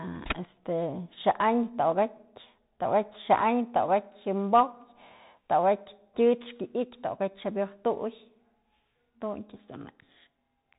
este xa'anyë tokatyë, tokatyë xa'an, tokatyë jën pojyë, tokatyë tyëchkë i'ityë, tokatyë t'sabyoj tuy, jadun dun nä i'ixë.